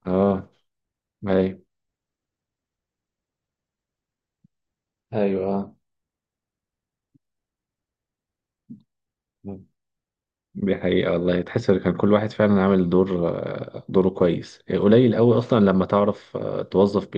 اه ايوه ايوه آه. دي حقيقه والله تحس ان كان كل واحد فعلا عامل دور آه، دوره كويس قليل قوي اصلا لما تعرف آه، توظف